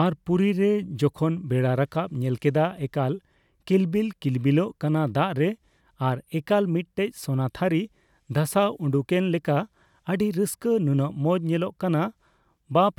ᱟᱨ ᱯᱩᱨᱤ ᱨᱮ ᱡᱚᱠᱷᱚᱱ ᱵᱮᱲᱟ ᱨᱟᱠᱟᱯ ᱧᱮᱞ ᱠᱮᱫᱟ ᱮᱠᱟᱞ ᱠᱤᱞᱵᱤᱞᱼᱠᱤᱞᱵᱤᱞᱚᱜ ᱠᱟᱱᱟ ᱫᱟᱜ ᱨᱮ ᱟᱨ ᱮᱠᱟᱞ ᱢᱤᱫᱴᱮᱡ ᱥᱳᱱᱟ ᱛᱷᱟᱹᱨᱤ ᱵᱷᱟᱥᱟᱣ ᱩᱰᱩᱝᱮᱱ ᱞᱮᱠᱟ ᱟᱹᱰᱤ ᱨᱟᱹᱥᱠᱟᱹ, ᱱᱩᱱᱟᱹᱜ ᱢᱚᱡᱽ ᱧᱮᱞᱚᱜ ᱠᱟᱱᱟ ᱵᱟᱯᱨᱮ